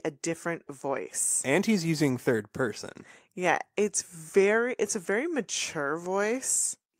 a different voice. And he's using third person. Yeah, it's very it's a very mature voice.